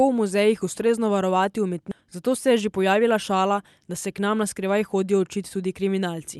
v muzejih ustrezno varovati umetnine, zato se je že pojavila šala, da se k nam na skrivaj hodijo učit tudi kriminalci.